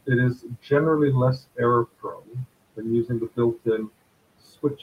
It is generally less error-prone than using the built-in "switch